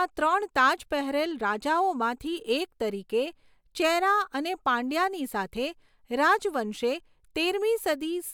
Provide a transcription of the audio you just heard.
ત્રણ તાજ પહેરેલ રાજાઓમાંથી એક તરીકે ચેરા અને પાંડયાની સાથે, રાજવંશે તેરમી સદી